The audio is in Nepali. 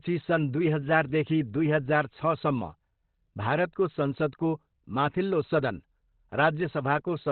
पछि सन् दुई हजारदेखि दुई हजार छसम्म भारतको संसदको माथिल्लो सदन राज्यसभाको